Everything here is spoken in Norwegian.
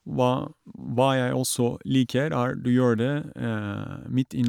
hva hva jeg også liker er, du gjør det midt i